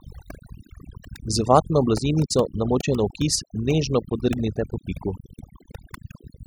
Z vatno blazinico, namočeno v kis, nežno podrgnite po piku.